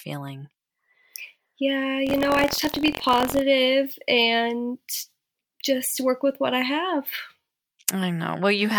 feeling. Yeah, you know, I just have to be positive and just work with what I have. I know. Well, you have